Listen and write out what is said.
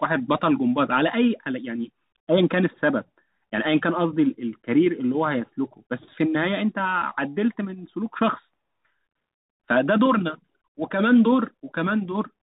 واحد بطل جمباز على اي على يعني ايا كان السبب يعني ايا كان قصدي ال- الكارير اللي هو هيسلكه بس في النهايه انت عدلت من سلوك شخص فده دورنا وكمان دور وكمان دور